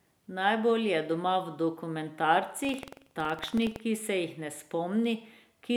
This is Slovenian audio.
Najbolj je doma v dokumentarcih, takšnih, ki se jih ne spomni, ki